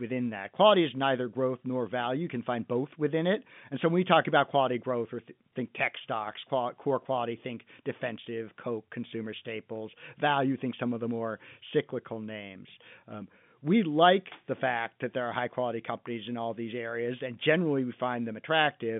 within that. Quality is neither growth nor value. You can find both within it. And so when we talk about quality growth, or th- think tech stocks, qual- core quality, think defensive, Coke, consumer staples, value, think some of the more cyclical names. Um, we like the fact that there are high quality companies in all these areas, and generally we find them attractive.